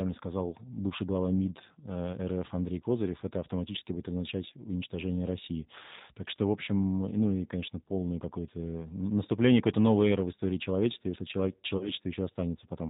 сказал бывший глава МИД э, РФ Андрей Козырев, это автоматически будет означать уничтожение России. Так что, в общем, ну и, конечно, полное какое-то наступление какой-то новой эры в истории человечества, если человечество еще останется потом.